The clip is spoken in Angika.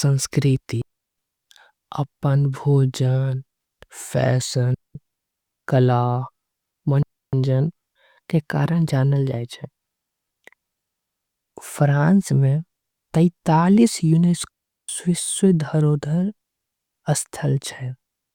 संस्कृति अपन भोजन फैशन कला मनोरंजन के। कारण जाने जाय छे फ्रांस में पैंतालीस यूनेस्को सुस्योधरोधर। स्थल छे